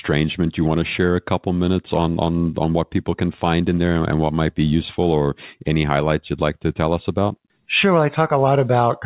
Estrangement. Do you want to share a couple minutes on, on, on what people can find in there and what might be useful or any highlights you'd like to tell us about? Sure. Well, I talk a lot about